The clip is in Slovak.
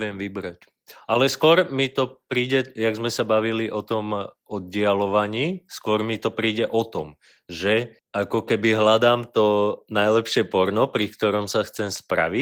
neviem vybrať. Ale skôr mi to príde, jak sme sa bavili o tom oddialovaní, skôr mi to príde o tom, že ako keby hľadám to najlepšie porno, pri ktorom sa chcem spraviť